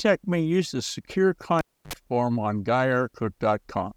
me, use the secure contact form on GuyRCook.com.